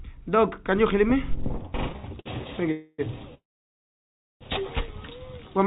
Doc, can you heal me? Thank you. One